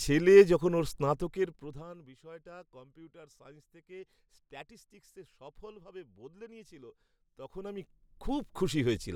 ছেলে যখন ওর স্নাতকের প্রধান বিষয়টা কম্পিউটার সায়েন্স থেকে স্ট্যাটিসটিক্সে সফলভাবে বদলে নিয়েছিল, তখন আমি খুব খুশি হয়েছিলাম।